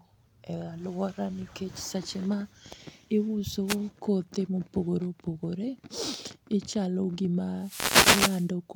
e alwora nikech seche ma iuso kothe mopogore opogore, ichalo gima ilando